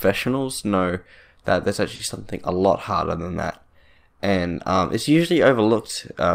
professionals know that there's actually something a lot harder than that, and um, it's usually overlooked. Uh,